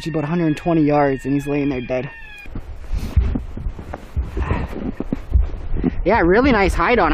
you about 120 yards and he's laying there dead. Yeah, really nice hide on